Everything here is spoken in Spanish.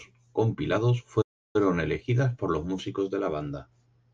compilados fueron elegidas por los músicos de la banda.